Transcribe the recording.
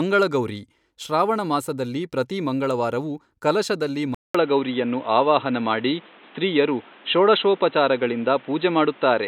ಮಂಗಳಗೌರೀ, ಶ್ರಾವಣ ಮಾಸದಲ್ಲಿ ಪ್ರತಿ ಮಂಗಳವಾರವೂ ಕಲಶದಲ್ಲಿ ಮಂಗಳಗೌರಿಯನ್ನು ಆವಾಹನ ಮಾಡಿ ಸ್ತ್ರೀಯರು ಷೋಡಶೋಪಚಾರಗಳಿಂದ ಪೂಜೆ ಮಾಡುತ್ತಾರೆ.